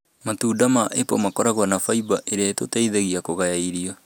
Matunda ma epo makoragwo na fiber iria itũteithagia kũgaya irio.